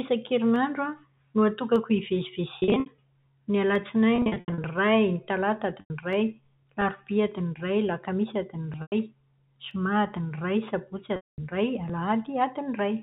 isan-kerinandro an natokako hivezivezena. Ny alatsinainy adiny iray, ny talata adiny iray, alarobia adiny iray, alakamisy adiny iray, zoma adiny iray, sabotsy iray, alahady adiny iray.